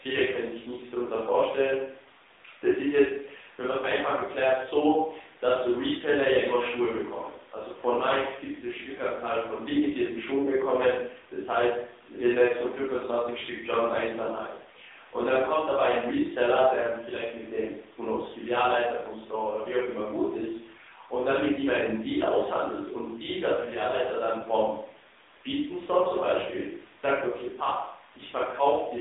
viele können sich nichts darunter vorstellen. Das ist jetzt, wenn man es einfach erklärt, so, dass Retailer ja immer Schuhe bekommen. Also von Nike fixe Stückanzahl von limitierten Schuhen bekommen. Das heißt, reden wir jetzt von 25 Stück John 1 an High. Und dann kommt aber ein Reseller, der vielleicht mit dem, who knows, Filialleiter vom Store oder wie auch immer gut ist und dann mit ihm einen Deal aushandelt und dieser Filialleiter dann vom Beaston Store zum Beispiel, sagt, okay, passt, ich verkaufe dir